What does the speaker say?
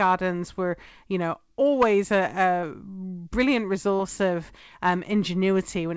gardens were, you know, always a, a, brilliant resource of um, ingenuity when